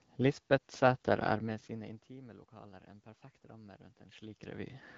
Lisbetsæter er med sine intime lokaler en perfekt ramme rundt en slik revy.